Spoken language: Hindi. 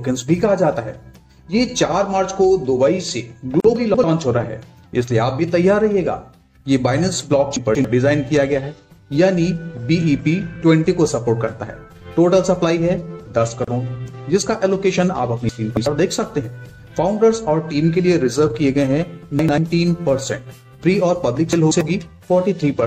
टोकन भी कहा जाता है ये चार मार्च को दुबई से ग्लोबली लॉन्च हो रहा है इसलिए आप भी तैयार रहिएगा ये बाइनेंस ब्लॉकचेन पर डिजाइन किया गया है यानी बीईपी 20 e को सपोर्ट करता है टोटल सप्लाई है दस करोड़ जिसका एलोकेशन आप अपनी स्क्रीन पर देख सकते हैं फाउंडर्स और टीम के लिए रिजर्व किए गए हैं नाइनटीन परसेंट प्री और पब्लिक सेल होगी फोर्टी थ्री